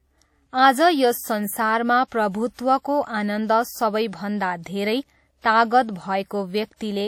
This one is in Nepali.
आज यस संसारमा प्रभुत्वको आनन्द सबैभन्दा धेरै तागत भएको व्यक्तिले